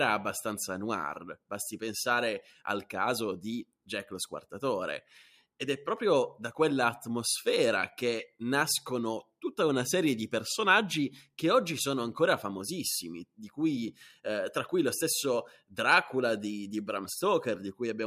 abbastanza noir, basti pensare al caso di Jack lo squartatore. Ed è proprio da quell'atmosfera che nascono tutta una serie di personaggi che oggi sono ancora famosissimi, cui, eh, tra cui lo stesso Dracula di, di, Bram Stoker, di cui abbiamo